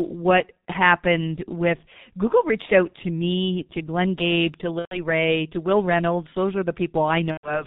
what happened with Google reached out to me, to Glenn Gabe, to Lily Ray, to Wil Reynolds. Those are the people I know